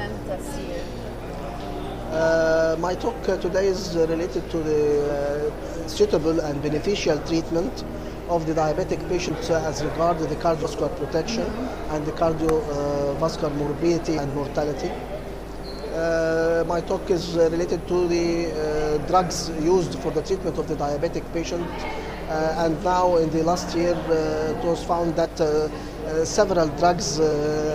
this year? Uh, my talk uh, today is related to the uh, suitable and beneficial treatment of the diabetic patient as regards the cardiovascular protection mm -hmm. and the cardiovascular morbidity and mortality. Uh, my talk is uh, related to the uh, drugs used for the treatment of the diabetic patient. Uh, and now, in the last year, uh, it was found that uh, several drugs